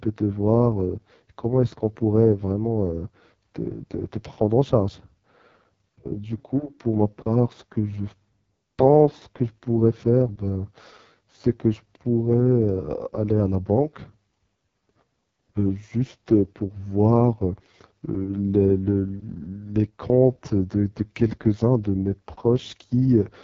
peut te voir, euh, comment est-ce qu'on pourrait vraiment euh, te, te- te prendre en charge? Euh, Du coup, pour ma part, ce que je pense que je pourrais faire, ben, c'est que je pourrais euh, aller à la banque euh, juste euh, pour voir euh, le- le- les comptes de, de quelques-uns de mes proches qui euh,